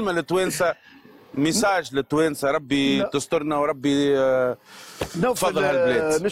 للتوانسه ميساج للتوانسه ربي تسترنا وربي آه، تفضل هالبلاد آه،